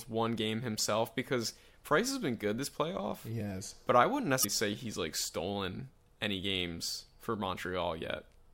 one game himself because Price has been good this playoff. He has. But I wouldn't necessarily say he's like stolen any games for Montreal yet.